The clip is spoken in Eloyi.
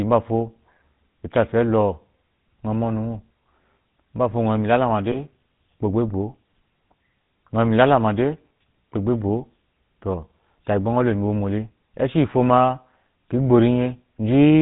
mafo ito afi elo ngɔ ma ɔnu mo mafo ito afi elo ngo ma ɔnu mo mafo ngɔ yi mu ilalama de ukpo agba ebo-o ngø yi mu ilalama de ukpo agba ebo o to tayi gba ngɔ lo mu iwomo le eshi iyi fo ma ki gbo rinye ji